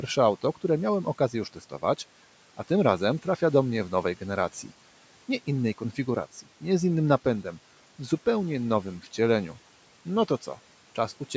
pierwsze auto, które miałem okazję już testować, a tym razem trafia do mnie w nowej generacji – nie innej konfiguracji, nie z innym napędem, w zupełnie nowym wcieleniu. No to co? Czas